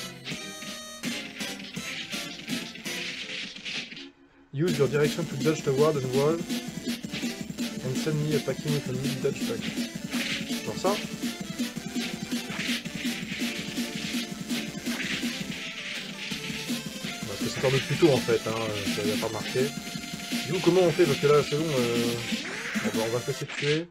Use your direction to dodge the ward and wall and send me a packing with a mid dodge pack. Genre ça Parce que c'est un plus tôt en fait, hein, ça pas remarqué. Du coup, comment on fait Parce que là, c'est bon, euh, on va, on va se laisser tuer.